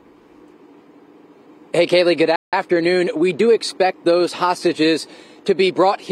Hey, Kayleigh, good afternoon. We do expect those hostages to be brought here